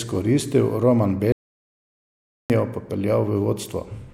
izkoristil Roman Slovenijo popeljal v vodstvo.